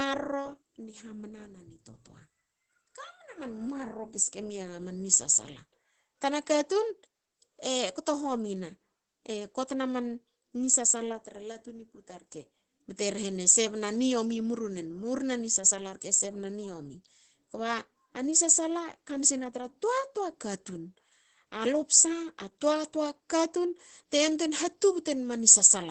marro ni hamna na ni totoa. Ka mna man marro ki ske mia ga man ni sasala. Tana katun e kto homina. E kotna man ni sasala tra latu ni puta rke bte rhe na e sbe na ni yomi murunen. ani sasala rke e sebna ni yomi. Kba ni sasala kan sina tra toa toa katun. Alu psa toa toa katun te yantuein hatubten ma ni sasala